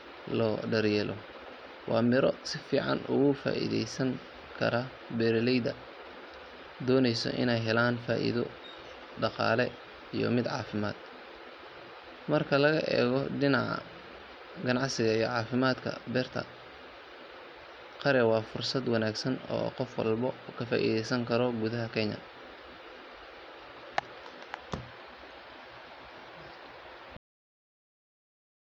loo daryeelo. Waa miro si fiican uga faa’iidaysan kara beeraleyda doonaysa inay helaan faa’iido dhaqaale iyo mid caafimaad. Marka laga eego dhinacyada ganacsi iyo caafimaadba, beerta qare waa fursad wanaagsan oo qof walba ka faa’iidaysan karo gudaha Kenya.